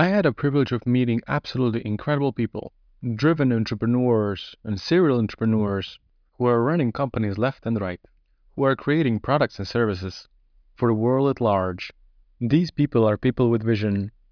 I had a privilege of meeting absolutely incredible people, driven entrepreneurs and serial entrepreneurs who are running companies left and right, who are creating products and services for the world at large. These people are people with vision,